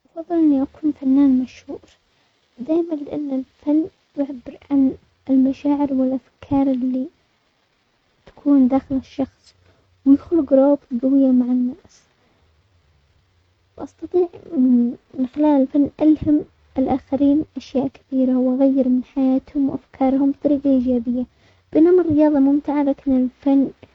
افضل اني اكون فنان مشهور دايما، لان الفن يعبر عن المشاعر والافكار اللي تكون داخل الشخص ويدخل قروب قوية مع الناس، واستطيع من خلال الفن الهم الاخرين باشياء كثيرة واغير من حياتهم وافكارهم بطريقة ايجابية، بينما الرياضة ممتعة لكن الفن